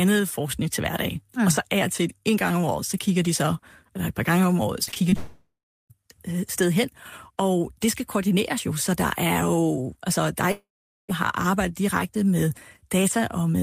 andet forskning til hverdag. Ja. Og så er til en gang om året, så kigger de så, eller et par gange om året, så kigger øh, sted hen. Og det skal koordineres jo, så der er jo, altså der er har arbejdet direkte med data og